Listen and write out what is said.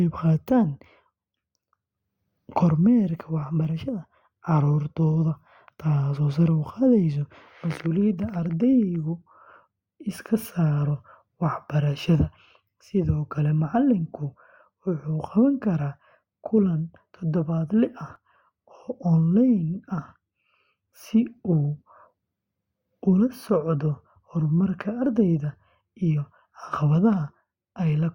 qeybqaataan kormeerka waxbarashada carruurtooda, taasoo sare u qaadaysa masuuliyadda ardaygu iska saaro waxbarashadiisa, sidoo kale, macallinku wuxuu qaban karaa kulan toddobaadle ah oo onlayn ah si uu ula socdo horumarka ardayda iyo caqabadaha ay la